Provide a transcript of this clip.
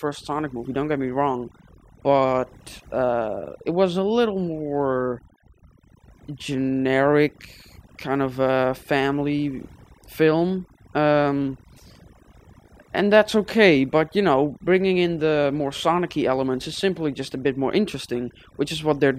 first Sonic movie, don't get me wrong, but uh, it was a little more generic kind of a family film. Um, and that's okay. But you know, bringing in the more sonic elements is simply just a bit more interesting, which is what they're